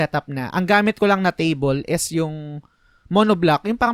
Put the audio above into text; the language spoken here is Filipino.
setup na. Ang gamit ko lang na table is yung monoblock, yung parang